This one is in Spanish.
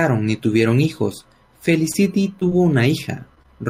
ni tuvieron hijos; Felicity tuvo una hija,